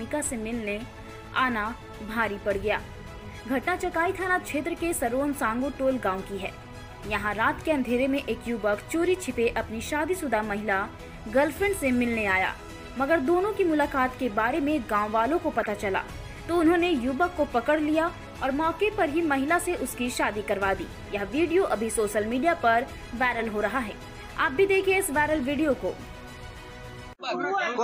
प्रेमिका से मिलने आना भारी पड़ गया घटना चकाई थाना क्षेत्र के सरोन सांगो टोल गांव की है यहाँ रात के अंधेरे में एक युवक चोरी छिपे अपनी शादीशुदा महिला गर्लफ्रेंड से मिलने आया मगर दोनों की मुलाकात के बारे में गांव वालों को पता चला तो उन्होंने युवक को पकड़ लिया और मौके पर ही महिला से उसकी शादी करवा दी यह वीडियो अभी सोशल मीडिया पर वायरल हो रहा है आप भी देखिए इस वायरल वीडियो को कोई